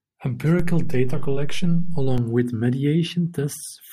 Empirical data collection along with mediation tests